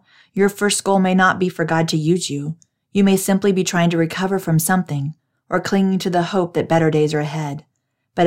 your first goal may not be for God to use you. You may simply be trying to recover from something or clinging to the hope that better days are ahead. But